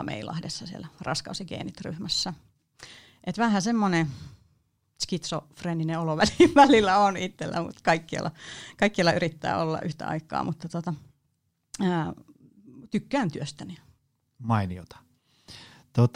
Meilahdessa siellä raskaus- ja geenit ryhmässä. Et vähän semmoinen skitsofreninen olo välillä on itsellä, mutta kaikkialla, kaikkialla yrittää olla yhtä aikaa, mutta tota, ää, tykkään työstäni. Mainiota. Tota,